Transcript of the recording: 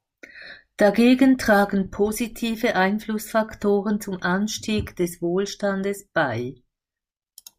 Dagegen tragen positive Einflussfaktoren zum Anstieg des Wohlstandes bei.